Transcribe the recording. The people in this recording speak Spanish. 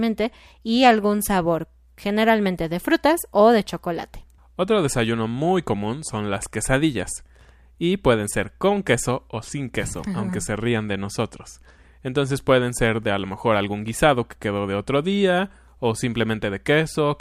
y algún sabor, generalmente de frutas o de chocolate. Otro desayuno muy común son las quesadillas y pueden ser con queso o sin queso, aunque se rían de nosotros. Entonces pueden ser de a lo mejor algún guisado que quedó de otro día, o simplemente de queso,